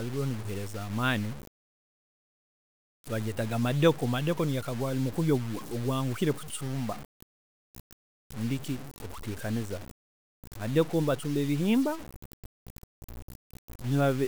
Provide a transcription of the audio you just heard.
guroho kandi niguheereza amaani baagyetaga madeku, madeku nigwe gwaari mukubi ogwanguhi kucumba rundi ki okuteekaniza, madeku nibacumba ebihimba, niba